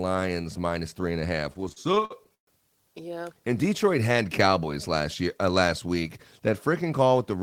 Lions minus three and a half. What's up? Yeah. And Detroit had Cowboys last year, uh, last week. That freaking call with the